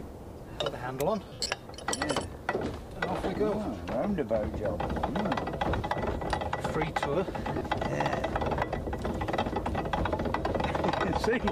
Put the handle on. Yeah. And off we go. Oh, roundabout job. Mm. Free tour. Yeah. See,